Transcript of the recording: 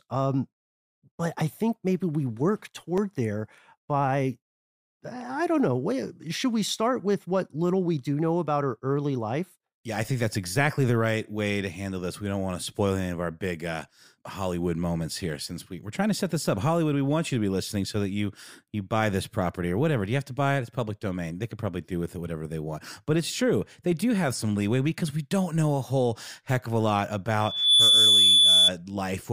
Um, but I think maybe we work toward there by I don't know. should we start with what little we do know about her early life? Yeah, I think that's exactly the right way to handle this. We don't want to spoil any of our big uh, Hollywood moments here since we, we're trying to set this up. Hollywood, we want you to be listening so that you you buy this property or whatever. Do you have to buy it? It's public domain. They could probably do with it whatever they want. But it's true. They do have some leeway because we don't know a whole heck of a lot about her early uh, life.